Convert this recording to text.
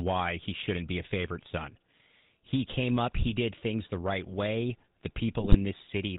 why he shouldn't be a favorite son. He came up, he did things the right way. The people in this city